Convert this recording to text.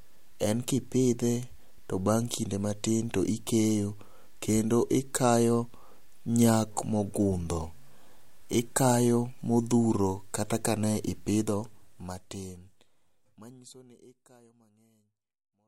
en kipidhe to bang' kinde matin to ikeyo kendo ikayo nyak mogundo .Ikayo modhuro kata aka ne ipidho matin .Manyiso ni ikayo mang'eny